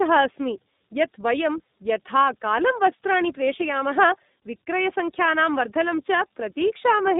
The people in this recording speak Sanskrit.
अस्मि यत् वयं यथाकालं वस्त्राणि प्रेषयामः, विक्रयसङ्ख्यानां वर्धनं च प्रतीक्षामहे।